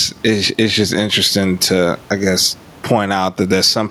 it's, it's just interesting to, I guess, point out that there's some